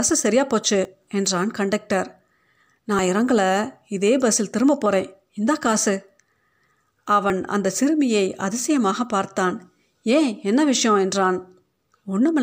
காசு சரியா போச்சு என்றான் கண்டக்டர் நான் இறங்கல இதே பஸ்ஸில் திரும்ப போகிறேன் இந்த காசு அவன் அந்த சிறுமியை அதிசயமாக பார்த்தான் ஏன் என்ன விஷயம் என்றான் ஒன்றுமில்ல